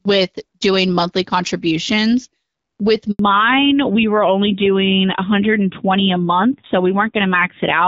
with doing monthly contributions. With mine, we were only doing 120 a month, so we weren't going to max it out.